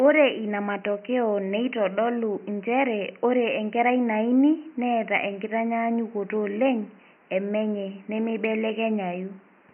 ore inamatokeo neitodolu njere ore enkerai naini neeta enkitanyanyukoto oleng emenye nemebelekenyayu